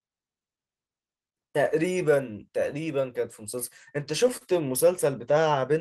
تقريبا تقريبا كانت في مسلسل انت شفت المسلسل بتاع بنت